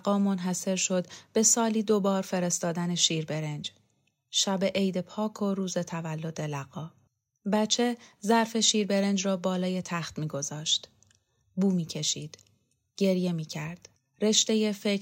منحصر شد به سالی دوبار فرستادن شیر برنج. شب عید پاک و روز تولد لقا. بچه ظرف شیر برنج را بالای تخت می گذاشت. بو می کشید. گریه می کرد. رشته